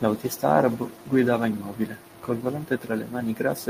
L'autista arabo guidava immobile, col volante tra le mani grasse